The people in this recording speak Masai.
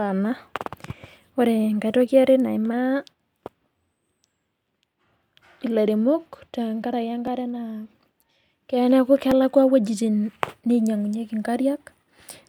nataana ore enkae toki yare naaimaa ilairemok tenkaraki enkare naa keya neeku kelakuwa wuejitin niinyiang'unyiki